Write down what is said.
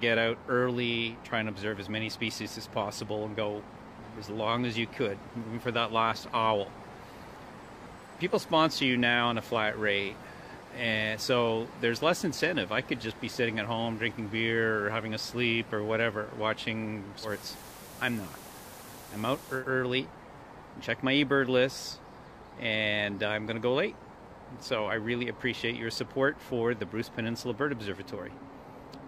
get out early, try and observe as many species as possible and go as long as you could, moving for that last owl people sponsor you now on a flat rate. And so there's less incentive. I could just be sitting at home drinking beer or having a sleep or whatever, watching sports. I'm not. I'm out early, check my eBird list, and I'm going to go late. So I really appreciate your support for the Bruce Peninsula Bird Observatory.